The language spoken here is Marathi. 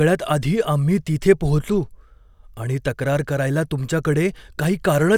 सगळ्यात आधी आम्ही तिथे पोहोचू आणि तक्रार करायला तुमच्याकडे काही कारणच